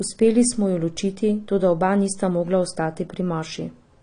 Uspeli smo ju ločiti, toda oba nista mogla ostati pri maši.